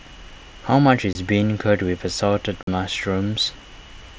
how much is Beancurd with Assorted Mushrooms